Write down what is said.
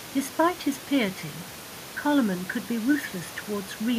Despite his piety, Carloman could be ruthless towards